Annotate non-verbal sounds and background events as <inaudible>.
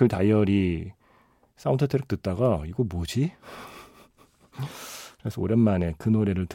다이어리 사운드 트랙 듣다가 이거 뭐지? <laughs> 그래서 오랜만에 그 노래를